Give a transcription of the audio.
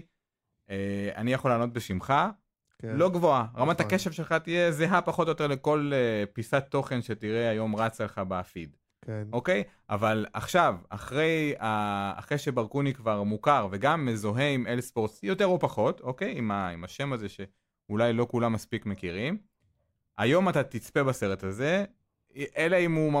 אה, אני יכול לענות בשמך. כן. לא גבוהה, נכון. רמת הקשב שלך תהיה זהה פחות או יותר לכל אה, פיסת תוכן שתראה היום רצה לך בפיד. כן. אוקיי? אבל עכשיו, אחרי, ה... אחרי שברקוני כבר מוכר וגם מזוהה עם אל ספורט יותר או פחות, אוקיי? עם, ה... עם השם הזה שאולי לא כולם מספיק מכירים, היום אתה תצפה בסרט הזה, אלא אם הוא